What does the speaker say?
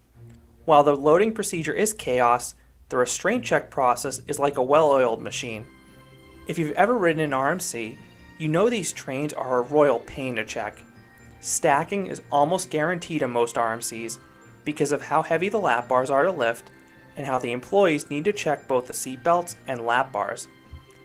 While the loading procedure is chaos, the restraint check process is like a well-oiled machine. If you've ever ridden an RMC, you know these trains are a royal pain to check. Stacking is almost guaranteed on most RMCs because of how heavy the lap bars are to lift and how the employees need to check both the seatbelts and lap bars.